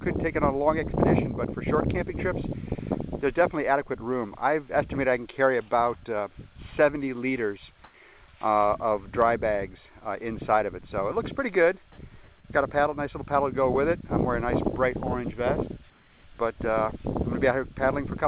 couldn't take it on a long expedition, but for short camping trips, there's definitely adequate room. I've estimated I can carry about uh, 70 liters uh, of dry bags uh, inside of it. So it looks pretty good. Got a paddle, nice little paddle to go with it. I'm wearing a nice bright orange vest. But uh, I'm going to be out here paddling for a